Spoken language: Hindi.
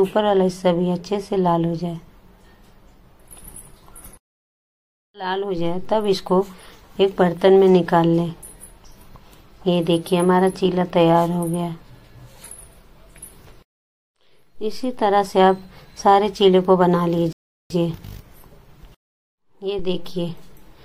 ऊपर वाला हिस्सा भी अच्छे से लाल हो जाए लाल हो जाए तब इसको एक बर्तन में निकाल लें ये देखिए हमारा चीला तैयार हो गया इसी तरह से आप सारे चीले को बना लीजिए ये देखिए